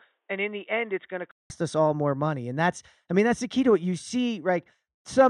and in the end it's going to cost us all more money and that's i mean that's the key to it you see like some